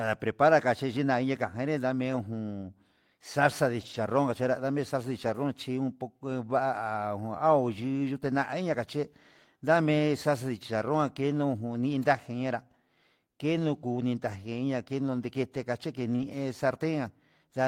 prepara kachichi nandeka, enre ndame jun salsa de chicharrón chenra ndame salsa de chicharron chí uun ku va'a, yuteñaya ndakaché ndame salsa de chicharron keno ndinda jenrá kenu juni takeña keno ka kenre kancheke ni he salten